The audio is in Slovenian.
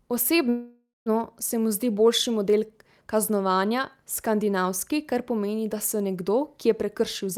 Osebno se mu zdi boljši model kaznovanja skandinavski, kar pomeni, da se nekdo, ki je prekršil